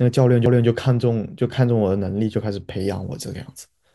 那个教练就看中就看中我的能力，就开始培养我这个样子。